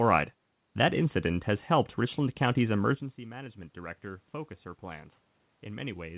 chloride. That incident has helped Richland County's emergency management director focus her plans. In many ways,